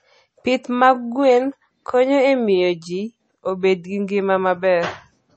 Pith mag gwen konyo e miyo ji obed gi ngima maber.